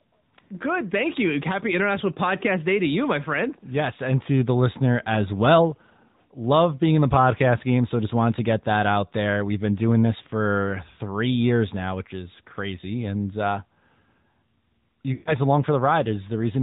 Good, thank you. Happy International Podcast Day to you, my friend. Yes, and to the listener as well. Love being in the podcast game, so just wanted to get that out there. We've been doing this for three years now, which is crazy, and uh, you guys along for the ride is the reason